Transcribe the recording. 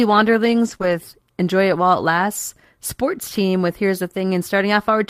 Wanderlings with Enjoy It While It Lasts, Sports Team with Here's the Thing, and starting off hour